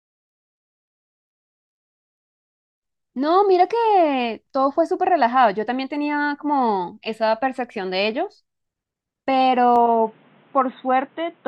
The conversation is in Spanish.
No, mira que todo fue súper relajado. Yo también tenía como esa percepción de ellos, pero por suerte